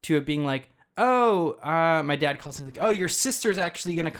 to it being like oh uh, my dad calls me like oh your sister's actually gonna